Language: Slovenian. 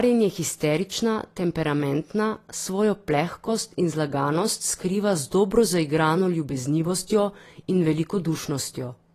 je histerična, temperamentna, svojo plehkost in zlaganost skriva z dobro zaigrano ljubeznivostjo in velikodušnostjo.